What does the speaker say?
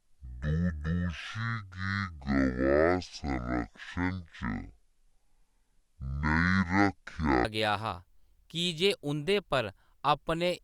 दुदुशी गी गवाह संरक्षण च नेईं रक्खेआ गेआ हा, की जे उं'दे पर अपने